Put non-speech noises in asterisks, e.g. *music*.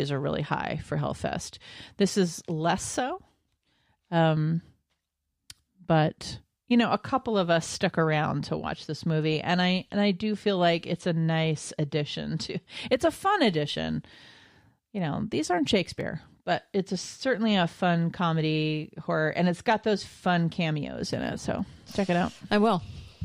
are really high for Hellfest. This is less so. Um but you know, a couple of us stuck around to watch this movie, and I and I do feel like it's a nice addition *laughs* to. It's a fun addition. You know, these aren't Shakespeare, but it's a, certainly a fun comedy horror, and it's got those fun cameos in it. So check it out. I will.